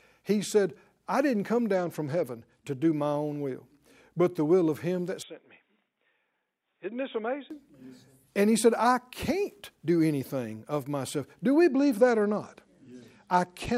he said, I didn't come down from heaven to do my own will, but the will of him that sent me. Isn't this amazing? And he said, I can't do anything of myself. Do we believe that or not? I